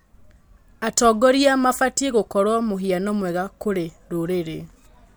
Atongoria mabatiĩ gũkorwo mũhiano mwega kũrĩ rũrĩrĩ.